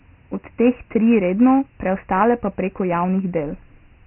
Od teh tri redno, preostale pa preko javnih del.